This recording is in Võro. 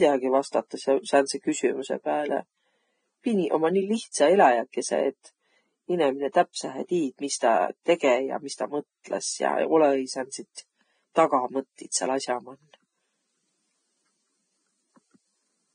midägiq vastadaq sääntse küsümüse pääle. Piniq ommaq nii lihtsäq eläjägeseq, et. Inemine täpsähe tiid, mis tä tege ja mis tä mõtlõs ja. Olõ-i sääntsit tagamõttit sääl as'a man.